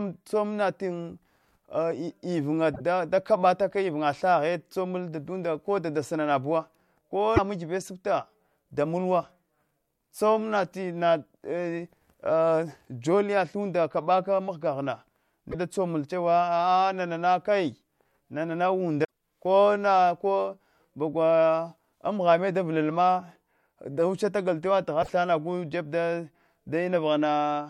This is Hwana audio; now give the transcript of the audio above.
tsom nafa ivinya tha da kobataka thaghe tsommol dada unda ko dadumuda ko sanana buwa kona maghbe sibta mutusa tsom nataygu a toliya tha kabuki inghgaghna da tsomal chewa a’a nana kai nana undana kona ka baghla amghmmo davitit ma dawuchataghet tiwa tgha than nagh jeb davula ina vaghna